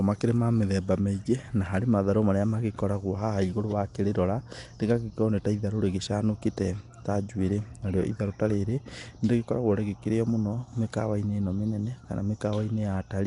makĩrĩ ma mithemba mĩngĩ ,na harĩ matharũ marĩa magĩkoragwo haha igũrũ wa kĩrĩrora, rĩgagĩkorwo nĩ tharũ rĩcanũkĩte ta njuĩrĩ narĩo itharũ ta rĩrĩ ,nĩrĩgĩkoragwo rĩkĩrĩo mũno mĩkawa ĩno mĩnene kana mĩkawa-inĩ ya atarii,